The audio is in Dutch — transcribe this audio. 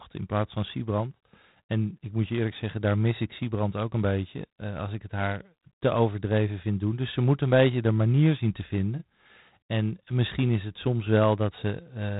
in plaats van Siebrand. En ik moet je eerlijk zeggen, daar mis ik Siebrand ook een beetje eh, als ik het haar te overdreven vind doen. Dus ze moet een beetje de manier zien te vinden. En misschien is het soms wel dat ze eh,